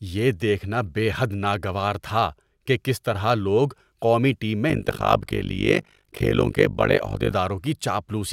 یہ دیکھنا بے حد ناگوار تھا کہ کس طرح لوگ قومی ٹیم میں انتخاب کے لیے کھیلوں کے بڑے عہدیداروں کی چاپلوسی